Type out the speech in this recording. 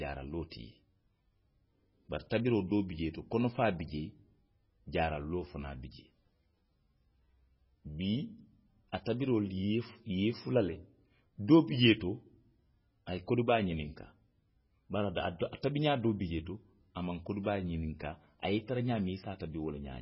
jaaraloo ti jee. Bari tabiroo doo bi jee to, kono faa bi jee, bari jaaraloo fanaŋ bi jee. Bii a tabiroo i ye fu, i ye fula le. doo bi jee to. a ye kodi baa ňininkaa. bari a, a tabiňaa doo bi jee to. a maŋ kodi baa ňininkaa, a ye i taa ňaamiŋ, i se a tabi wo le ňaa,